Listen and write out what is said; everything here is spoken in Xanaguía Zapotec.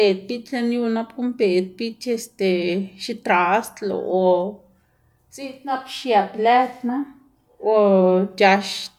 biꞌch lën yu nap guꞌn bed biꞌch este xitrasdlá o ziꞌd nap xiëp lëdma o c̲h̲ax